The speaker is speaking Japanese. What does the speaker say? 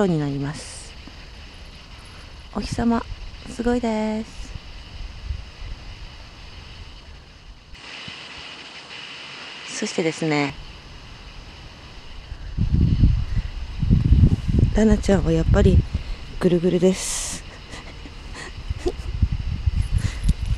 ろになりますお日様すごいですそしてですねダナちゃんはやっぱりぐるぐるです